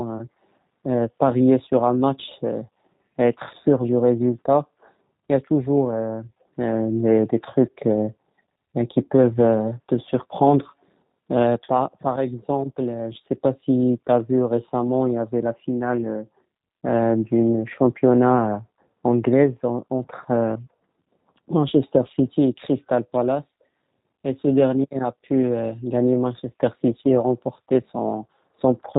euh, euh, parier sur un match euh, et être sûr du résultat. Il y a toujours euh, euh, des, des, trucs euh, euh, qui peuvent euh, te surprendre. Euh, Par, par, exemple, euh, je ne sais pas si tu as vu récemment, il y avait la finale euh, d'une championnat euh, anglaise en, entre euh, Manchester City et Crystal Palace. Et ce dernier a pu euh, gagner Manchester City et remporter son, son premier